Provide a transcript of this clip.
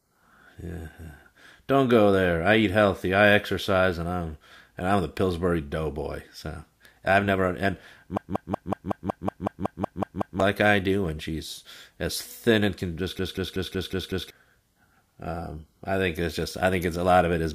Don't go there. I eat healthy. I exercise, and I'm and I'm the Pillsbury Doughboy. So I've never and my like I do, and she's as thin and can just Um, I think it's just I think it's a lot of it is